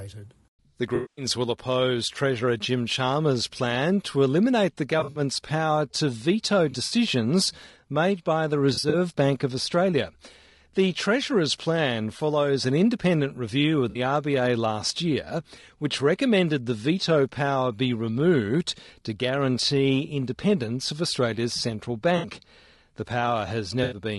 The Greens will oppose Treasurer Jim Chalmers' plan to eliminate the government's power to veto decisions made by the Reserve Bank of Australia. The Treasurer's plan follows an independent review of the RBA last year, which recommended the veto power be removed to guarantee independence of Australia's central bank. The power has never been